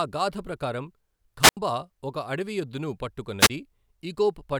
గాథ ప్రకారం, ఖంబా ఒక అడవి ఎద్దును పట్టుకున్నది ఇకోప్